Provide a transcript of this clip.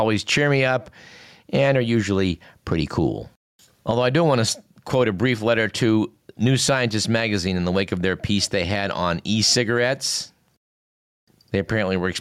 always cheer me up and are usually pretty cool. Although I do want to quote a brief letter to New Scientist magazine in the wake of their piece they had on e cigarettes. They apparently were